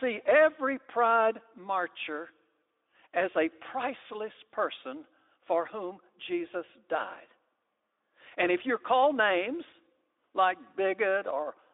see every pride marcher as a priceless person for whom Jesus died. And if you're called names like bigot or